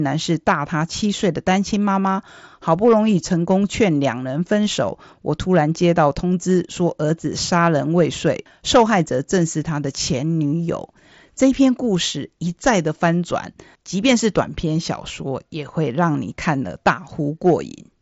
然是大他七岁的单亲妈妈，好不容易成功劝两人分手，我突然接到通知说儿子杀人未遂，受害者正是他的前女友。这篇故事一再的翻转，即便是短篇小说，也会让你看了大呼过瘾。